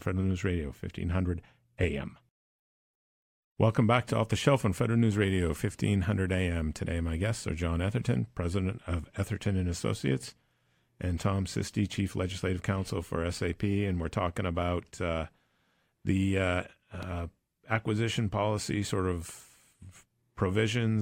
Federal News Radio, 1500 AM. Welcome back to Off the Shelf on Federal News Radio, 1500 AM. Today, my guests are John Etherton, president of Etherton and Associates, and Tom Sisti, Chief Legislative Counsel for SAP, and we're talking about uh, the uh, uh, acquisition policy sort of provisions,